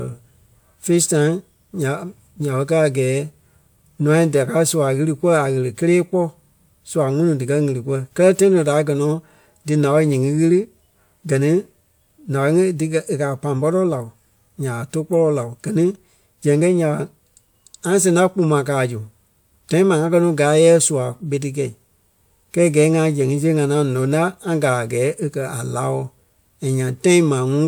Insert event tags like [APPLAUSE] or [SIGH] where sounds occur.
[HESITATION] Fish Town nya ɓe- nya ɓe kɛ a gɛɛ ǹûai da káa sua ɣili kúwɔ a ɣele kélee kpɔ́. Sua ŋunuu díkɛ ɣili kúwɔ. Kɛlɛ tãi tɔnɔ a kɛ̀ nɔ dí ǹao nyíŋi ɣili gɛ ni ǹao ŋí dikɛ e kɛ̀ a palm butter láo nya ɓa tou kpɔ́lɔ láo. Gɛ ni zɛŋ kɛi nya ɓa, ŋa sɛŋ ta gbuma káa zu. Tãi ma ŋá kɛ́ nɔ gaa yɛ sua ɓé ti kɛi. Kɛɛ gɛɛ ŋí zɛŋ ŋí siɣe ŋá ŋaŋ ǹɔ ńa, ŋa gaa a gɛɛ e kɛ̀ a láo. And nyaŋ tãi maa ŋuŋ